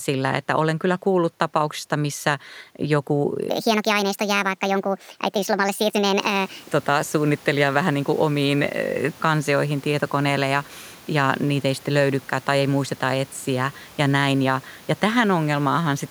käsillä, että olen kyllä kuullut tapauksista, missä joku hienokin aineisto jää vaikka jonkun äitiyslomalle siirtyneen äh, tota, suunnittelijan vähän niin kuin omiin äh, kansioihin tietokoneelle ja, ja niitä ei sitten löydykään tai ei muisteta etsiä ja näin. Ja, ja tähän ongelmaahan sitten